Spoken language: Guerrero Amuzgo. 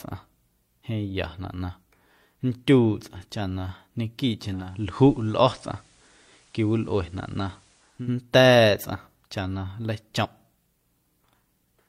tsꞌaⁿ jeeⁿ yanaꞌ na nndyuuꞌ tsꞌaⁿ chaꞌ na ñequiiꞌcheⁿ na ljuꞌ lꞌo̱ tsꞌaⁿ, quiwilꞌuenaꞌ na nnda̱a̱ꞌ tsꞌaⁿ chaꞌ na nleichomꞌ